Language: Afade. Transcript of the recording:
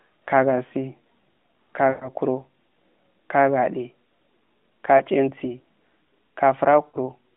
kka-gasi, kka-gokuro, kka-gade, kka-tchensi, kka-frakuroh,